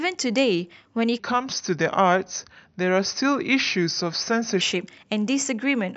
today when it comes to the arts there are still issues of censorship and disagreement